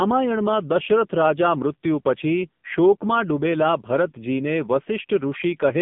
રામાયણમાં દશરથ રાજા મૃત્યુ પછી, શોકમાં ડુબેલા, ભરતજીને વસિષ્ઠ ઋષિ કહે